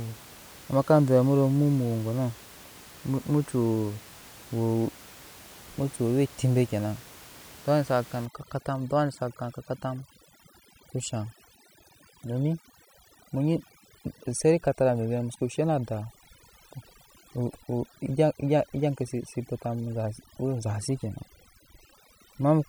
Amaka mu de vɛɛ wero mu muwe gɔnɔɔ mu mu cii woo mu cii woo owɛ eti be ktena duk awa ni saa gan ka katam duk awa ni saa gan ka katam kushaŋ bi munyi esete katarai vovei musoko she na adaa tato egya ke se bɔtamu we eza si kyena ame